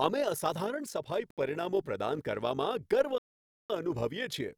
અમે અસાધારણ સફાઈ પરિણામો પ્રદાન કરવામાં ગર્વ અનુભવીએ છીએ.